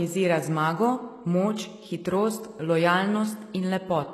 zmago, moč, hitrost, lojalnost in lepoto.